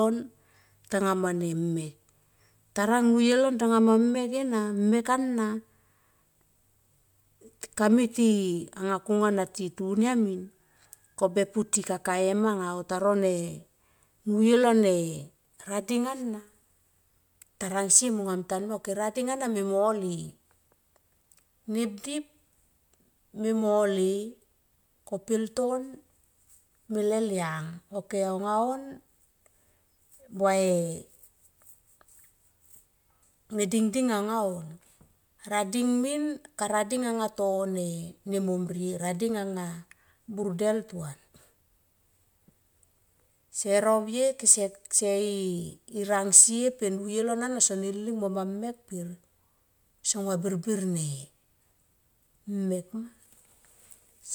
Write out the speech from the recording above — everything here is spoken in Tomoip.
lon tanga ma mek. Tanang nuye lon tanga ma mek ena mek ana kami ti anga konga na ti tunia min be pu ti kaka e ma anga ota no ne nuye lone rading ana tanan sie monga mtan, ok rading ana me mole. Nep dip me mole ko pelton me leliang ok au nga on va e me ding ding anga on. Rading min ka rading anga tone mom rie rading anga bur del tuan. Se rovie kese kese i rang sie pe nuye. lon ana son niling moma mek pe son var birbir ne mek ma.